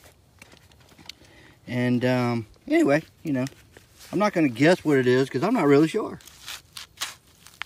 And um, anyway, you know, I'm not gonna guess what it is because I'm not really sure.